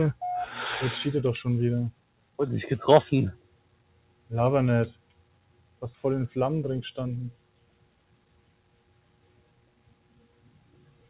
Jetzt cheatet doch schon wieder. Wurde ich getroffen. Lava nicht. Was voll in Flammen drin gestanden.